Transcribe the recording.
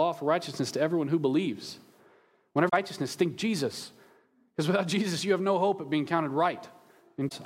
law for righteousness to everyone who believes. Whenever righteousness, think Jesus, because without Jesus, you have no hope of being counted right in